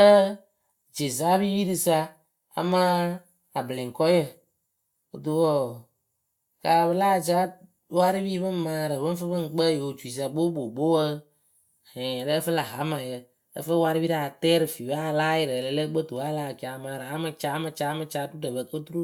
tiesaapipirǝ sa amaa abɨlɛŋkɔyǝ kɨto wǝǝ kaa pɨ láa ca warɨpii pɨŋ maarɨ pɨŋ fɨ pɨŋ kpǝ ŋyǝ otuisa kpokpokpo wǝǝ hɛɛŋ ǝ lǝ́ǝ fɨ lä hamayǝ ǝ fɨ warɨpirǝ a tɛɛ rɨ fiiwe a la láa yɩrɩ ǝ lǝ lǝ́ǝ kpǝ tuwe alh ca a maarɨ a mɨ ca a mɨ ca a mɨ ca otu ɖǝ pǝ oturu